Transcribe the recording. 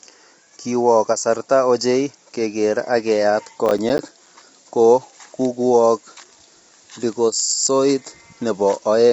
kiwoo kasarta ochei keker ak keyaat konyee ko kukuwook likosoit ne bo oeng